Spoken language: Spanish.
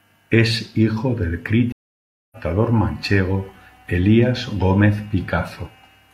Es hijo del crítico adaptador manchego Elías Gómez Picazo.